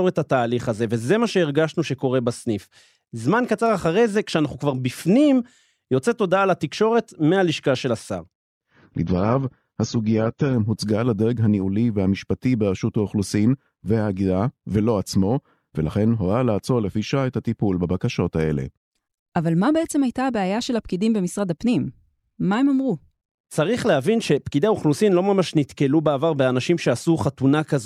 את התהליך הזה, וזה מה שהרגשנו שקורה בסניף. זמן קצר אחרי זה, כשאנחנו כבר בפנים, יוצאת הודעה לתקשורת מהלשכה של השר. לדבריו, הסוגיה טרם הוצגה לדרג הניהולי והמשפטי ברשות האוכלוסין וההגירה, ולא עצמו, ולכן הורה לעצור לפי שעה את הטיפול בבקשות האלה. אבל מה בעצם הייתה הבעיה של הפקידים במשרד הפנים? מה הם אמרו? צריך להבין שפקידי האוכלוסין לא ממש נתקלו בעבר באנשים שעשו חתונה כזאת,